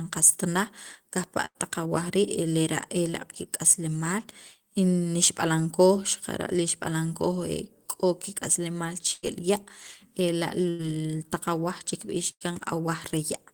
qast naj kajpa' taq awaj rii', ela' kik'aslemaal li ixb'alankon, li ixb'alankoj k'o kik'aslemaal chixe' ya' ela' taq awaj kib'ix chikyan awaj re ya'.